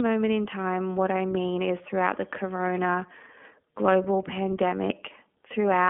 moment in time, what I mean is throughout the corona global pandemic, throughout